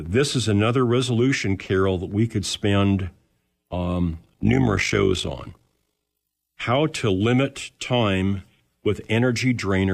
this is another resolution, Carole, that we could spend um, numerous shows on. How to limit time with energy drainers